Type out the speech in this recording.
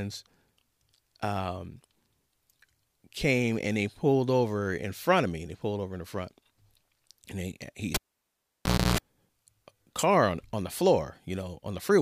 um, came and they pulled over in front of me. They pulled over in the front, and they, he car on, on the floor, you know, on the freeway.